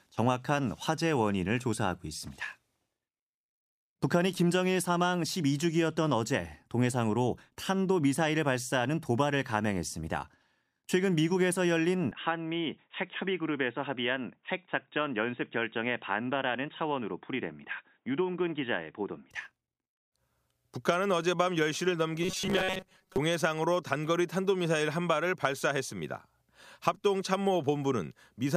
정확한 화재 원인을 조사하고 있습니다. 북한이 김정일 사망 12주기였던 어제 동해상으로 탄도 미사일을 발사하는 도발을 감행했습니다. 최근 미국에서 열린 한미 핵협의 그룹에서 합의한 핵작전 연습 결정에 반발하는 차원으로 풀이됩니다. 유동근 기자의 보도입니다. 북한은 어젯밤 10시를 넘긴 심야에 동해상으로 단거리 탄도미사일 한 발을 발사했습니다. 합동참모본부는